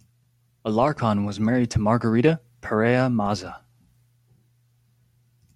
Alarcon was married to Margarita Perea Maza.